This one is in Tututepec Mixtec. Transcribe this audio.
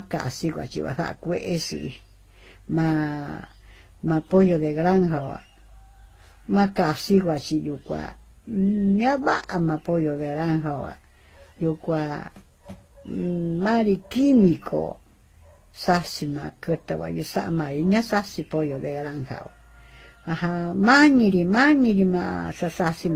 vavakaxi kuachinka kuá kué xii ma'á, ma'á pollo de granja va'a makaxingua chiyuu kuá nuu ña'a va'á ma'á pollo de granja, kuá yo'ó kuá marí quimico xaxhi makutuu yama'í, ña'a xaxhi pollo de granja ajan mariyi mariyi ma'á xaxaxhí